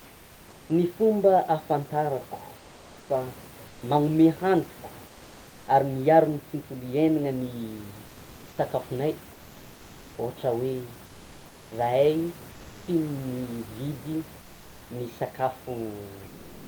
Ny fomba ahafantarako fa manome antoko ary miaro ny tontolo hiainana ny sakafonay, ohatra hoe zahay tsy mividy sakafo